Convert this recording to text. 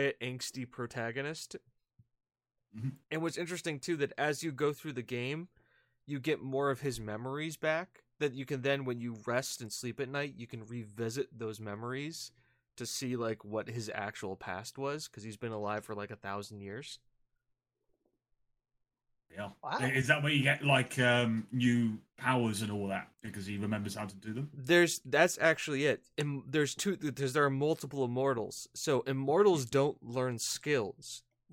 angsty protagonist. Mm-hmm. And what's interesting too that as you go through the game, you get more of his memories back. That you can then, when you rest and sleep at night, you can revisit those memories to see like what his actual past was because he's been alive for like a thousand years. Yeah. Wow. Is that where you get like um, new powers and all that because he remembers how to do them? There's that's actually it. And there's two. There's there are multiple immortals. So immortals don't learn skills.